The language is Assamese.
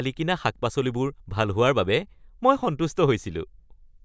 কালি কিনা শাক-পাচলিবোৰ ভাল হোৱাৰ বাবে মই সন্তুষ্ট হৈছিলোঁ।